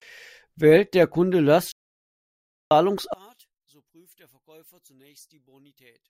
Wählt der Kunde Lastschrift Zahlungsart, so prüft der Verkäufer zunächst die Bonität.